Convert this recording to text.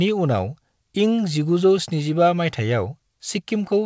उनाव इं 1975 माइथायाव सिक्किमखौ